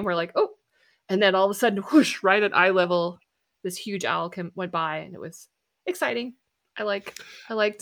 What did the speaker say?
we're like, oh, and then all of a sudden, whoosh, right at eye level, this huge owl came, went by and it was exciting. I like I like